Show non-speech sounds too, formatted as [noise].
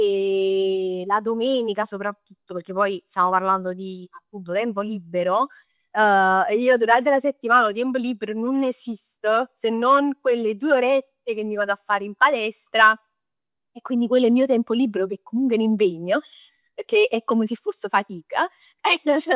che, [hesitation] la domenica soprattutto, perchè poi stiamo parlando di, appunto tempo libero. [hesitation] Io durante 'a settiman 'o tiempo libero nun esist, se non quelle due orette che mi vado a fare in palestra. E quindi quello è il mio tempo libero, che è comunque un impegno, pecchè è come si foss fatica. [hesitation] Ceh